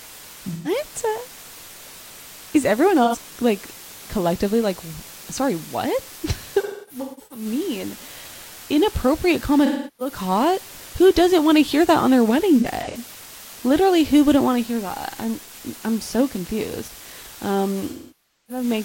What? Is everyone else like collectively like, sorry, what? what does that mean? Inappropriate comments, hot. Who doesn't want to hear that on their wedding day? Literally, who wouldn't want to hear that? I'm I'm so confused. Um, made